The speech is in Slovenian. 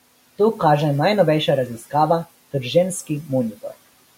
To kaže najnovejša raziskava Trženjski monitor.